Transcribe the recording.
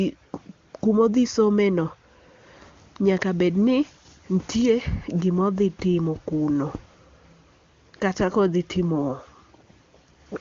kuma odhi some ni nyaka bed ni nite gi ma odhi timo kuro kata ka odhi timo